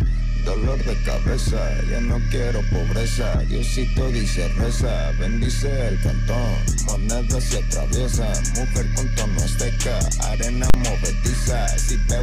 de cabeza, ya no quiero pobreza. Diosito dice reza, bendice el cantón. Monedas se atraviesa, mujer con tono azteca, arena movediza. Si veo